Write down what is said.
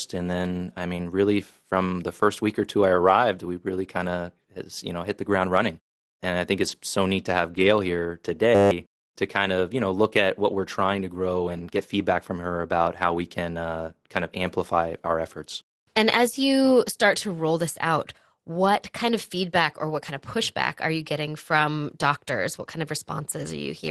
and then i mean really from the first week or two i arrived we really kind of you know hit the ground running and i think it's so neat to have gail here today to kind of you know look at what we're trying to grow and get feedback from her about how we can uh, kind of amplify our efforts and as you start to roll this out what kind of feedback or what kind of pushback are you getting from doctors what kind of responses are you